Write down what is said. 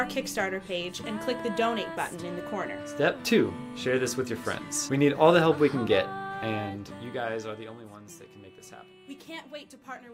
Kickstarter page and click the donate button in the corner. Step two, share this with your friends. We need all the help we can get and you guys are the only ones that can make this happen. We can't wait to partner